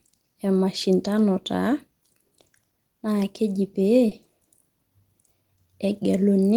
emashindano taa